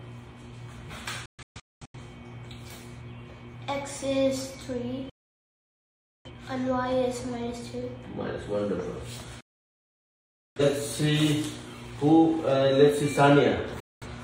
x is 3 And y is minus 2. Minus, wonderful. let's see who, uh, let's see Sanya.